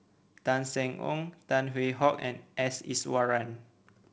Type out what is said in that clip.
Tan Seng Yong Tan Hwee Hock and S Iswaran